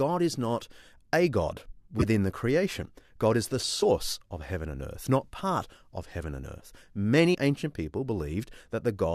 God is not a God within the creation. God is the source of heaven and earth, not part of heaven and earth. Many ancient people believed that the gods